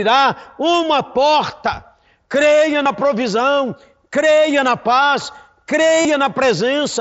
abrirá uma porta. Creia na provisão, creia na paz, creia na presença,